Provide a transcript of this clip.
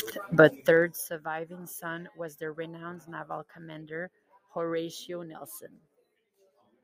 but third surviving son was the renowned naval commander Horatio Nelson.